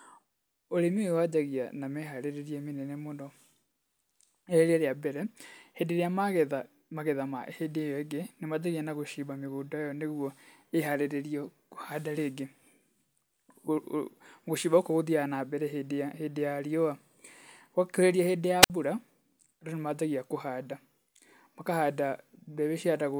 Ũrĩmi ũyũ wanjagia na mĩharĩrĩria mĩnene mũno rĩrĩa rĩ rĩa mbere. Hĩndĩ ĩrĩa magetha magetha ma hĩndĩ ĩyo ĩngĩ, nĩ manjagia na gũcimba mĩgũnda ĩyo nĩguo ĩharĩrĩrio kũhanda rĩngĩ. Gucimba gũkũ gũthiaga nambere hĩndĩ ya riũa. Gwakũhĩrĩria hĩndĩ ya mbura, andũ nĩ manjagia kũhanda. Makahanda mbeu cihandagwo